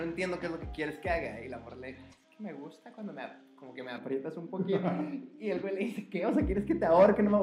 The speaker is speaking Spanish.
entiendo qué es lo que quieres que haga, y la morra le es que me gusta cuando me como que me aprietas un poquito. y el güey le dice, ¿qué? O sea, ¿quieres que te ahorque? No, me o